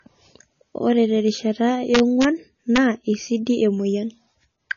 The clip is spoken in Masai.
ore terishata yong'wan naa eisidi emoyian.